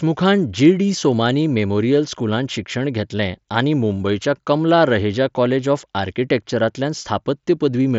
देशमुखान GD Somani memorial स्कूलांत शिक्षण घेतलें आनी मुंबयच्या कमला रहेजा कॉलेज ऑफ आर्किटेक्चरांतल्यान स्थापत्य पदवी